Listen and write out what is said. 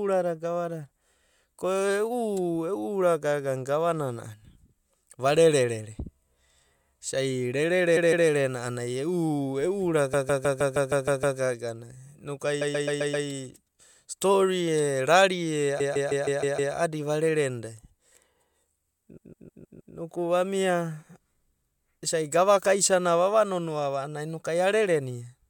urada gava dada ko e’u ura gagana gava nana a’anana va re’rere isai re’rere na a’anana e’u, e’u ura gaga na. inoku ai stori e rari e a’adi vare’reni da noku vamia isai gavaka aisenia va ava nonoa va a’anana ai inoku ai are’re’nia